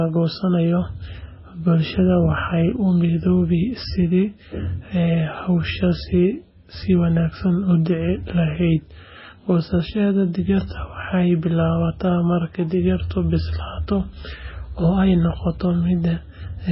goosanayo, bulshada waxay u midoobaan sidii hawshaasi si wanaagsan u dhici lahayd. Goosashada digirta waxay bilaabataa marka digirtu bislaato oo ay noqoto mid